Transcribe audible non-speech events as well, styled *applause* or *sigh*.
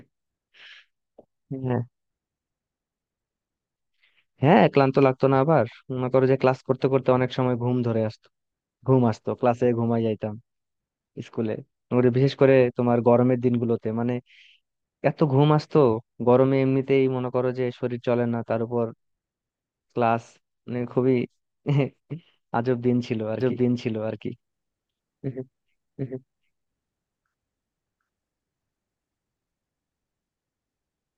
হ্যাঁ হ্যাঁ ক্লান্ত লাগতো না আবার মনে করো যে ক্লাস করতে করতে অনেক সময় ঘুম ধরে আসতো ঘুম আসতো ক্লাসে ঘুমাই যাইতাম স্কুলে ওরে বিশেষ করে তোমার গরমের দিনগুলোতে মানে এত ঘুম আসতো গরমে এমনিতেই মনে করো যে শরীর চলে না তার উপর ক্লাস মানে খুবই *laughs* আজব দিন ছিল আর কি